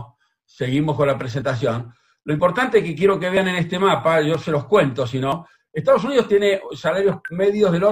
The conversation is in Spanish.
seguimos con la presentación. Lo importante que quiero que vean en este mapa, yo se los cuento si no, Estados Unidos tiene salarios medios del